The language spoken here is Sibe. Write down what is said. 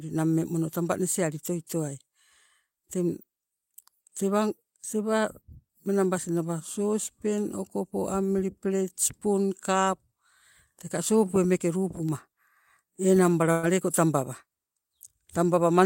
nammee mono tamba nesiali otoi towai. Teng tewa menabas nawa sospeng okopo amili plate, spoon, cup teka sopoi meeke luupuma enang balama leko tambawa, tambawa